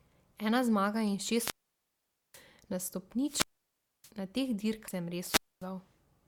Ena zmaga in šest na stopničke, na teh dirkah sem res užival.